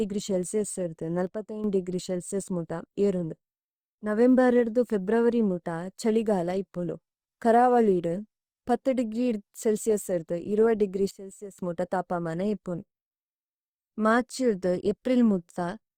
degree ശലസിയസരദ നാല്പത് അഞ്ച് ഡിഗരി